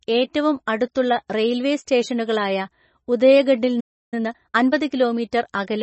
ഏറ്റവും അടുത്തുള്ള റെയിൽവേ സ്റ്റേഷനുകളായ ഉദയഗഡിൽ നിന്ന് അന്‍പത് കിലോമീറ്റർ അകലെ,